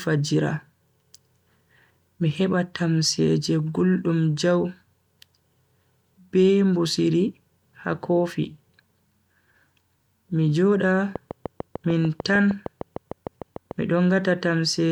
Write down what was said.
fajjira, mi heba tamseje guldum jau be mbusiri ha kofi, mi joda min tan mido ngata tamseje